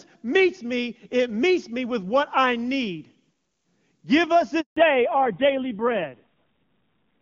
meets me, it meets me with what I need. Give us this day our daily bread.